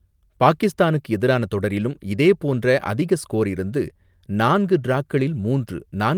பாகிஸ்தானுக்கு எதிரான தொடரிலும் இதே போன்ற அதிக ஸ்கோர் இருந்து, நான்கு டிராக்களில் மூன்று